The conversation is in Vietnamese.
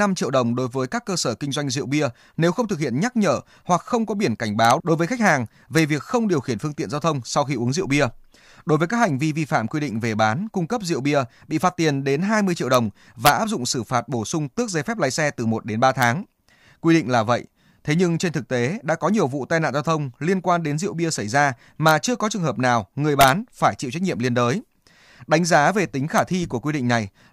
5 triệu đồng đối với các cơ sở kinh doanh rượu bia nếu không thực hiện nhắc nhở hoặc không có biển cảnh báo đối với khách hàng về việc không điều khiển phương tiện giao thông sau khi uống rượu bia. Đối với các hành vi vi phạm quy định về bán, cung cấp rượu bia bị phạt tiền đến 20 triệu đồng và áp dụng xử phạt bổ sung tước giấy phép lái xe từ 1 đến 3 tháng. Quy định là vậy, Thế nhưng trên thực tế đã có nhiều vụ tai nạn giao thông liên quan đến rượu bia xảy ra mà chưa có trường hợp nào người bán phải chịu trách nhiệm liên đới. Đánh giá về tính khả thi của quy định này,